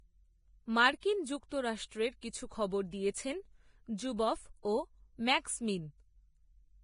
মার্কিন যুক্তরাষ্ট্রের কিছু খবর দিয়েছেন জুবফ ও ম্যাক্সমিন